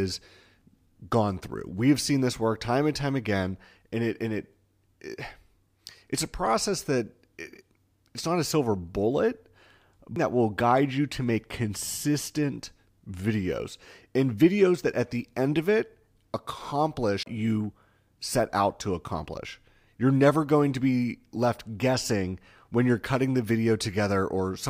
is gone through. We've seen this work time and time again, and it and it, it it's a process that it, it's not a silver bullet, but that will guide you to make consistent videos and videos that at the end of it accomplish you set out to accomplish. You're never going to be left guessing when you're cutting the video together or someone